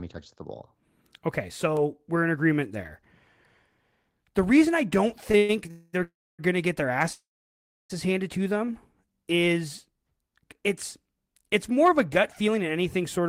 he touches the ball. Okay, so we're in agreement there. The reason I don't think they're going to get their asses handed to them is it's it's more of a gut feeling than anything sort